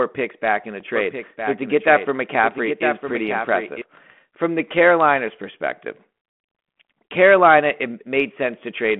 picks back in a trade. So to get that for McCaffrey is pretty impressive. From the Carolinas perspective, Carolina, it made sense to trade